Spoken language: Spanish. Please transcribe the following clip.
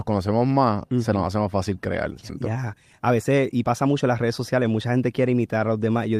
conocemos más, se nos hace más fácil crear, 100%. A veces, y pasa mucho en las redes sociales, mucha gente quiere imitar a los demás. Yo